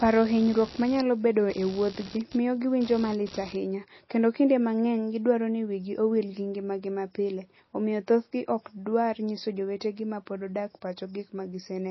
Paro hinyruok manyalo bedoe e wuodhgi miyo giwinjo malit ahinya, kendo kinde mang'eny gidwaro ni wigi owil gi ngimagi mapile, omiyo thothgi ok dwar nyiso jowetegi ma pod odak pacho gik ma giseneno.